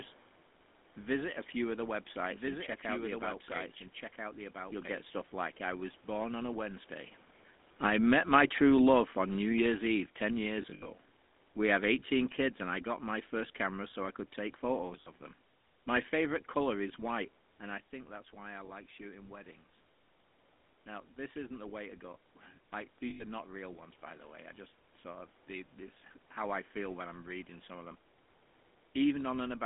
Visit a few of the websites and check out the About page. You'll get stuff like I was born on a Wednesday. I met my true love on New Year's Eve 10 years ago. We have 18 kids, and I got my first camera so I could take photos of them. My favorite color is white, and I think that's why I like shooting weddings. Now, this isn't the way to go. like, these not real ones, by the way. I just sort of, they, this how I feel when I'm reading some of them. Even on an